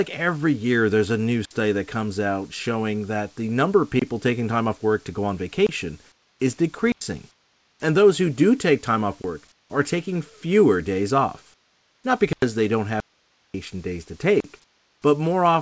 like every year there's a new study that comes out showing that the number of people taking time off work to go on vacation is decreasing. And those who do take time off work are taking fewer days off. Not because they don't have vacation days to take, but more often